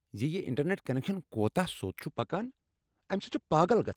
ز یہ internet connection کوتاہ سوٚت چھ پکان؟ امہ سۭتۍ چھِ پاگل